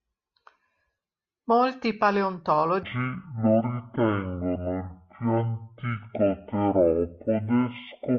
Molti paleontologi lo ritengono il più antico teropode